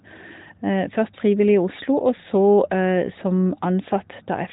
Først frivillig i Oslo, og så som ansatt da jeg